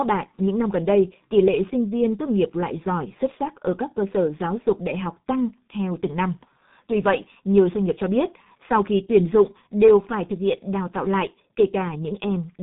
bạn, những năm gần đây, tỷ lệ sinh viên tốt nghiệp loại giỏi xuất sắc ở các cơ sở giáo dục đại học tăng theo từng năm. Tuy vậy, nhiều doanh nghiệp cho biết, sau khi tuyển dụng đều phải thực hiện đào tạo lại, kể cả những em